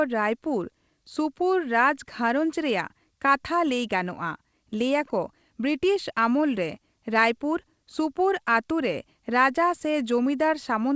ᱨᱟᱭᱯᱩᱨ, ᱥᱩᱯᱩᱨ ᱨᱟᱡᱽ ᱜᱷᱟᱨᱽ ᱨᱮᱭᱟᱜ ᱠᱟᱛᱷᱟ ᱞᱟᱹᱭ ᱜᱟᱱᱚᱜᱼᱟ ᱾ ᱞᱟᱹᱭ ᱟᱠᱚ ᱵᱨᱤᱴᱤᱥ ᱟᱢᱚᱞ ᱨᱮ ᱨᱟᱭᱯᱩᱨ, ᱥᱩᱯᱩᱨ ᱟᱛᱩ ᱨᱮ ᱨᱟᱡᱟ ᱥᱮ ᱡᱚᱢᱤᱫᱟᱨ ᱥᱟᱢᱚᱱᱛᱚ